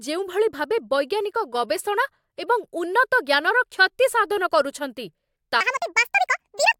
ଯେଉଁଭଳି ଭାବେ ବୈଜ୍ଞାନିକ ଗବେଷଣା ଏବଂ ଉନ୍ନତଜ୍ଞାନର କ୍ଷତି ସାଧନ କରୁଛନ୍ତି, ତାହା ମୋତେ ବାସ୍ତବିକ ବିରକ୍ତ